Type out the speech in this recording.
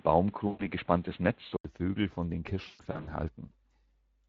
Baumkrone gespanntes Netz soll Vögel von den Kirschen fernhalten.